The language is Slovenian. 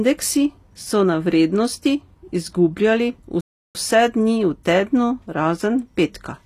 Indeksi so na vrednosti izgubljali vse dni v tednu, razen petka.